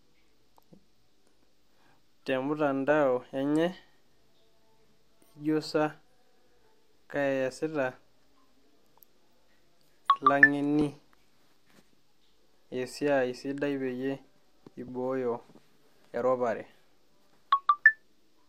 te mtandao enye? ijo sa keasita lang'eni esiai sidai piiboyo eropare